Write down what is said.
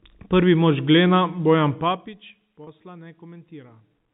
Prvi mož Glena Bojan Papič posla ne komentira.